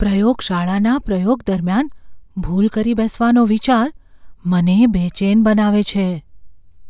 પ્રયોગશાળાના પ્રયોગ દરમિયાન ભૂલ કરી બેસવાનો વિચાર મને બેચેન બનાવે છે.